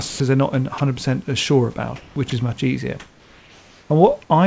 because they're not 100% sure about, which is much easier. And what I